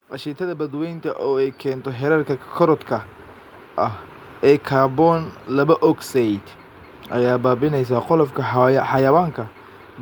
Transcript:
Aashitada badweynta, oo ay keento heerarka korodhka ah ee kaarboon laba ogsaydh, ayaa baabi'inaysa qolofka xayawaanka